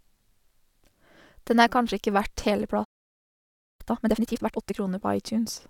Den er kanskje ikke verd hele plata, men definitivt verd åtte kroner på iTunes.